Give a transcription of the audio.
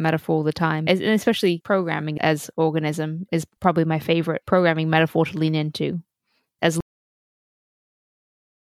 metaphor all the time, as, and especially programming as organism is probably my favorite programming metaphor to lean into as